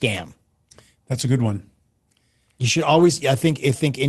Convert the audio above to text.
scam. That's a good one. You should always, I think, I think